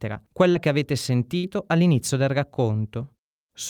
quella che avete sentito all'inizio del racconto. Sono